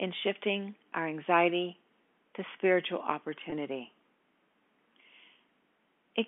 in shifting our anxiety to spiritual opportunity. It